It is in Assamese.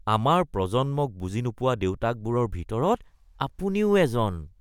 আমাৰ প্ৰজন্মক বুজি নোপোৱা দেউতাকবোৰৰ ভিতৰত আপুনিও এজন